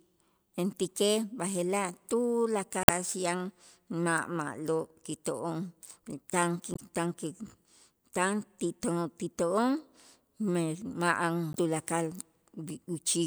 mentäkej b'aje'laj tulakal b'a'ax yan ma' ma'lo' kito'on tan ki tan ki tan ti to ti to'on me ma'an tulakal uchij